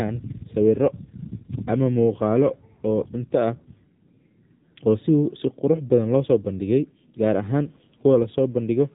sawiro ama mugaalo oo cunta ah oo si qirux badan losabandigay gaar aha kuwa